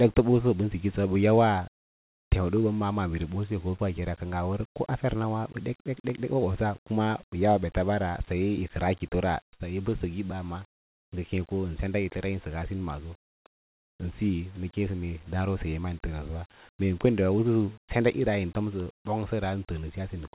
ɗekti ɓoso ɓən sikisəwa ɓə yawaa teudo ə ɓə maa maabiri ɓoso ko bəkəkere ko a fer nawa bə ɗek-ɗek ɗek bobosa kuma ɓə yawaa bə ɓetara saye yí kəraa kito ra daapo meen kwende wa usu senda ꞌira yīn fom sə ɓong səra yín təə na sin.